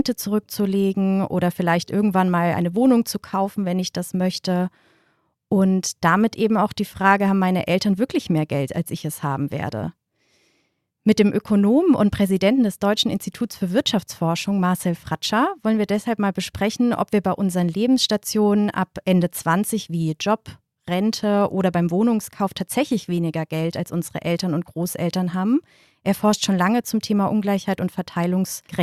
Rente zurückzulegen oder vielleicht irgendwann mal eine Wohnung zu kaufen, wenn ich das möchte? Und damit eben auch die Frage, haben meine Eltern wirklich mehr Geld, als ich es haben werde? Mit dem Ökonomen und Präsidenten des Deutschen Instituts für Wirtschaftsforschung, Marcel Fratscher, wollen wir deshalb mal besprechen, ob wir bei unseren Lebensstationen ab Ende 20 wie Job, Rente oder beim Wohnungskauf tatsächlich weniger Geld als unsere Eltern und Großeltern haben. Er forscht schon lange zum Thema Ungleichheit und Verteilungsgerechtigkeit.